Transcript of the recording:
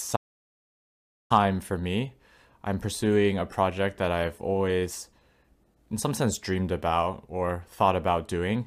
exciting time for me. I'm pursuing a project that I've always, in some sense, dreamed about or thought about doing,